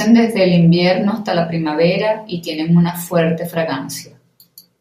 desde el invierno hasta la primavera y tienen una fuerte fragancia.